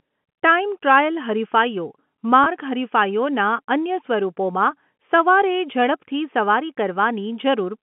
time trial હરિફાઇઓ, માર્ગ હરિફાઇઓના અન્ય સ્વરૂપોમાં સવારે ઝડપથી સવારી કરવાની જરૂર